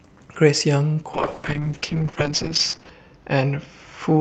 Grace Young Kwok Peng Kin Francis and Foo